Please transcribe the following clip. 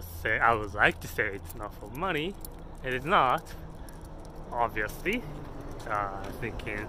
say, I would like to say it's not for money. It is not, obviously. thinking